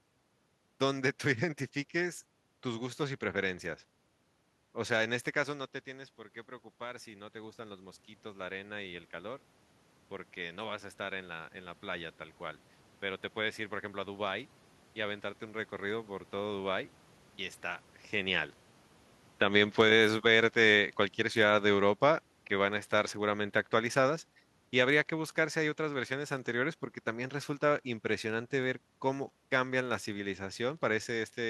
donde tú identifiques tus gustos y preferencias. O sea, en este caso no te tienes por qué preocupar si no te gustan los mosquitos, la arena y el calor. porque no vas a estar en la, en la playa tal cual. Pero te puedes ir, por ejemplo, a Dubái y aventarte un recorrido por todo Dubái y está genial. También puedes verte cualquier ciudad de Europa que van a estar seguramente actualizadas y habría que buscar si hay otras versiones anteriores porque también resulta impresionante ver cómo cambian la civilización. Parece